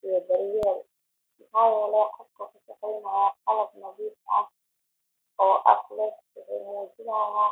iyo daryeel, maxaa yeelay qofka ku shaqaynaya qalab nadiif ah oo af leh wuxuu muujinayaa